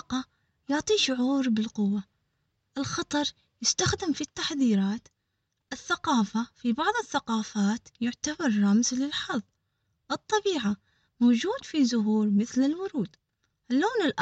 يعطيه شعور بالقوة الخطر يستخدم في التحذيرات الثقافة في بعض الثقافات يعتبر رمز للحظ، الطبيعة موجود في زهور مثل الورود.